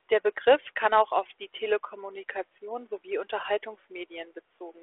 Der Begriff kann auch auf die Telekommunikation sowie Unterhaltungsmedien bezogen